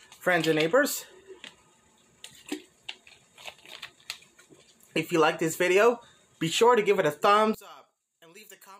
friends and neighbors. If you like this video, be sure to give it a thumbs up and leave the comment,